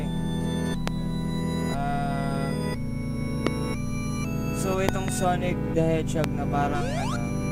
Uh, ah, so, itong Sonic the Hedgehog na parang, ano,